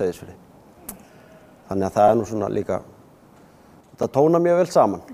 seðisfili. Þannig að það er nú svona líka, þetta tóna mjög vel saman,